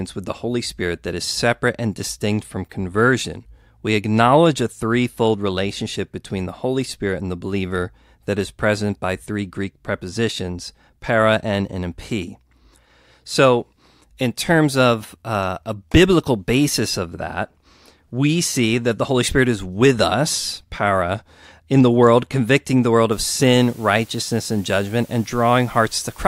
with the Holy Spirit that is separate and distinct from conversion. We acknowledge a threefold relationship between the Holy Spirit and the believer that is present by three Greek prepositions, para and epi. So, in terms of uh, a biblical basis of that, we see that the Holy Spirit is with us, para, in the world, convicting the world of sin, righteousness, and judgment, and drawing hearts to